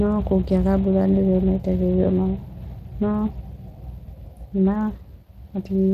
no kũngĩaga mbura nĩrĩo maitagĩrĩrio maĩ, no